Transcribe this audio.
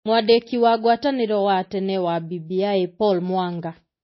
Mwandĩki wa ngwatanĩro wa tene wa BBI Paul Mwanga.